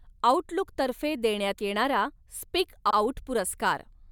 आऊटलूक'तर्फे देण्यात येणारा 'speak out पुरस्कार